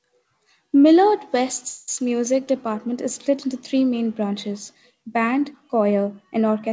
Millard West's music department is split into three main branches: band, choir, and